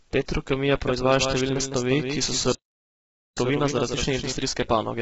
Petrokemija proizvaja številne snovi, ki so surovina za različne industrijske panoge.